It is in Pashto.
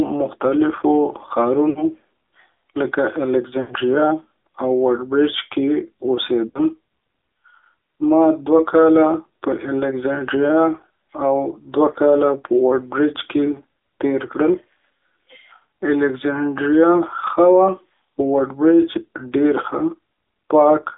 مختلفو ښارونو لکه اسکندریه او ووډبریج کې اوسېدم، ما دوه کاله په اسکندریه او دوه کاله په ووډبریج کې تیر کړل. اسکندریه ښه وه خو ووډبریج ډیر ښه، پاک